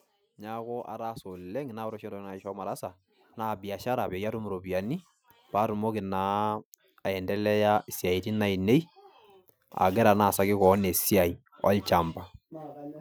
niaku ataasa oleng naa ore oshi entoki naisho mataasa naa biashara peyie atum iropiyiani paa atumoki naa aendlea isiatin ainei , agira naa asaki kewon esiai olchamba .